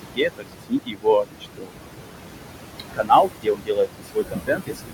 Сергея, так зацените его, значит, э, э, канал, где он делает свой контент. Я ссылку